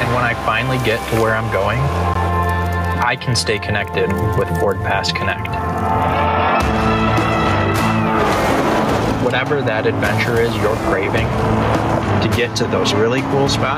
And when I finally get to where I'm going, I can stay connected with FordPass Connect. Whatever that adventure is you're craving, to get to those really cool spots,